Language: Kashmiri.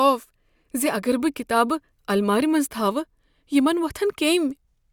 خوف ز اگر بہٕ کتابہٕ المارِ منز تھاوٕ، یِمن وۄتھن کیمۍ۔